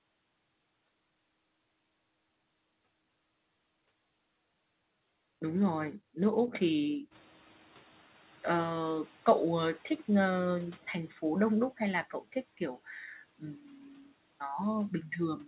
đúng rồi nước Úc thì Ờ, cậu ờ, thích ờ, thành phố đông đúc hay là cậu thích kiểu ừm, nó bình thường